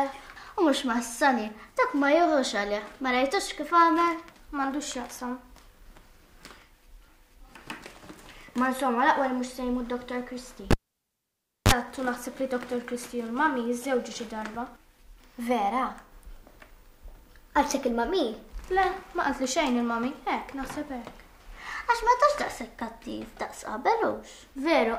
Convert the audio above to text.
U mux ma s-sani, Tak ma joħroċ xalja. ma rajtux kif għamel. Mandux jaqsam. Ma insomma, l-aqwa li mux sejmu Dr. Kristi. Eżatt, tu naħseb li Dr. Kristi u l-mami jizzewġu xi darba. Vera? Għalxek il-mami? Le, ma għazli xejn il-mami, hekk, naħseb hekk. Għax ma tax daqsek kattiv, daqs għabelux. Veru,